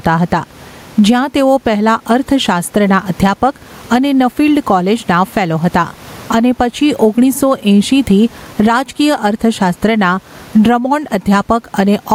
હતા, જ્યાં તેઓ પહેલા અર્થશાસ્ત્રના અધ્યાપક અને નફીલ્ડ કોલેજના ફેલો હતા, અને પછી ઓગણીસો એંશીથી રાજકીય અર્થશાસ્ત્રના ડ્રમોન્ડ અધ્યાપક અને